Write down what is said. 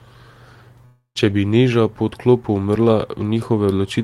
Če bi Neža po odklopu umrla, v njihove odločitve